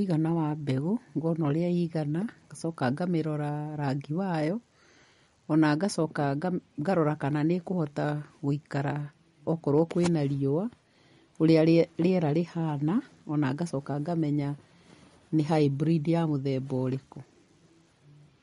mũigana wa mbegũ, ngona ũrĩa ĩigana, ngacoka ngamĩrora rangi wayo, ona ngacoka ngarora kana nĩ ĩkũhota gũikara okorwo kwĩna riũa, ũrĩa rĩera rĩhana ona ngacoka ngamenya nĩ hybrid ya mũthemba ũrĩkũ.